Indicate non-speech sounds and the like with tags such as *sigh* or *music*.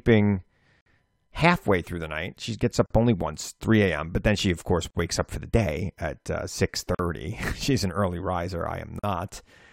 sleeping halfway through the night. She gets up only once, 3 a.m., but then she, of course, wakes up for the day at uh, 6.30. *laughs* She's an early riser. I am not.